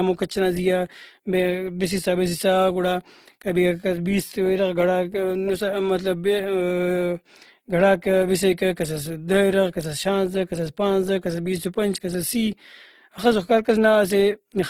ہمو کچ ئنا زیہا بسسا بسسا گڑا کبھی ہرکس بیست اِرغ گڑاکہ نساکہ مطلب بیغ گڑاکہ بسیکہ کسس دہ اِرغ کسس شانزدہ کسس پانزدہ کسس بیستُ پنچ کسس سی ہخسو ہر کس نا اسہ